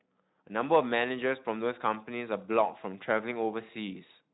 a number of managers from those companies are blocked from travelling overseas